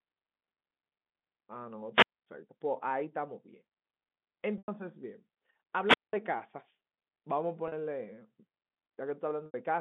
Ah, no, perfecto. Pues ahí estamos bien. Entonces, bien, hablando de casa, vamos a ponerle, ya que tú estás hablando de casa